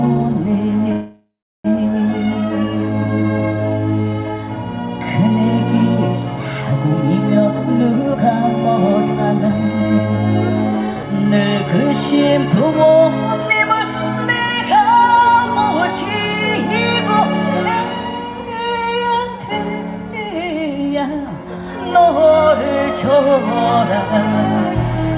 그네기 사공이며 눈 그신 부모님을 내가 모시고 내한테야 너를 줘라